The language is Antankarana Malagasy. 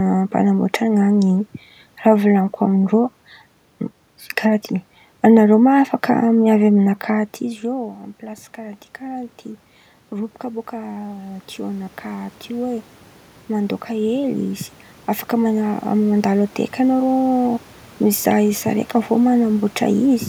mpan̈amboatra raha in̈y. Raha volan̈iko amindrô karà ty: anarô ma afaka miavìa aminakà aty? Amin'ny plasy karà ty karà ty robaka bàka tiô nakà ato io ai mandoaka hely izy afaka ma-mandalo aty eky anarô mizaha izy saraiky avô manamboatra izy,